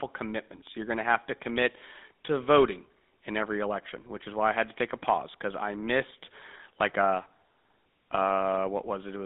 commitments. You're going to have to commit to voting in every election, which is why I had to take a pause because I missed like a uh, what was it? It was